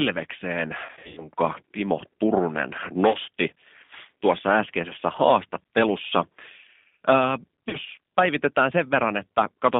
Ilvekseen, jonka Timo Turunen nosti tuossa äskeisessä haastattelussa. Äh, jos päivitetään sen verran, että